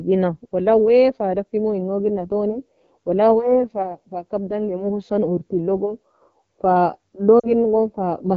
ena ولا way fa daffi mou en noug ena touni ولا way fa kbdange mou husan orti logo, fa nouge en goon